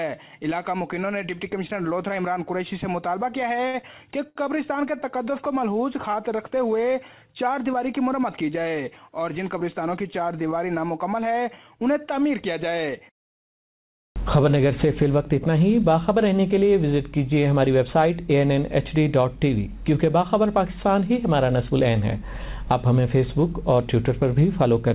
علاقہ مکینوں نے ڈپٹی کمشنر لوتھرا عمران قریشی سے مطالبہ کیا ہے کہ قبرستان کے تقدس کو ملحوظ خاطر رکھتے ہوئے چار دیواری کی مرمت کی جائے اور جن قبرستانوں کی چار دیواری نامکمل ہے انہیں تعمیر کیا جائے خبر نگر سے فی الوقت اتنا ہی باخبر رہنے کے لیے وزٹ کیجیے ہماری website A N N H D dot T V کیونکہ باخبر پاکستان ہی ہمارا نصب العین ہے آپ ہمیں فیس بک اور ٹویٹر پر بھی فالو کر